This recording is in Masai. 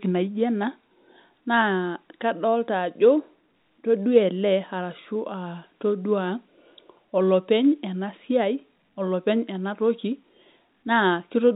naijo ena naa kadolita ajo toduaa ele arashu aah toduaa olopeny enasiai, olopeny enatoki naa keitodolu